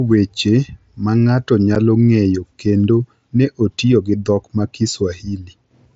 weche ma ng’ato nyalo ng’eyo kendo ne otiyo gi dhok ma Kiswahili.